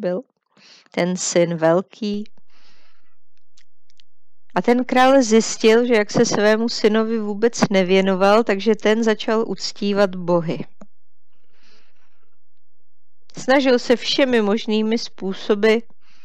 byl ten syn velký. A ten král zjistil, že jak se svému synovi vůbec nevěnoval, takže ten začal uctívat bohy snažil se všemi možnými způsoby,